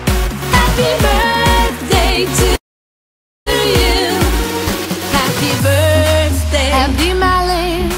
Happy birthday. Abdimalik.